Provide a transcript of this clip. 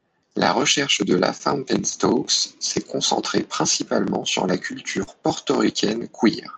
La recherche de La Fountain-Stokes s'est concentrée principalement sur la culture portoricaine queer.